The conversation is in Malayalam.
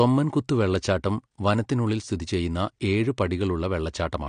തൊമ്മൻകുത്ത് വെള്ളച്ചാട്ടം വനത്തിനുള്ളിൽ സ്ഥിതി ചെയ്യുന്ന ഏഴ് പടികളുള്ള വെള്ളച്ചാട്ടമാണ്.